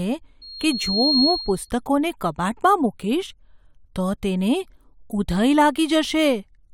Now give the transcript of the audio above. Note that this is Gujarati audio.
કે જો હું પુસ્તકોને કબાટમાં મૂકીશ, તો તેને ઉધઈ લાગી જશે.